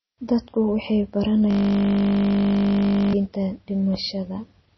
Dadku waxay baranayaan diiwaangelinta dhimashada.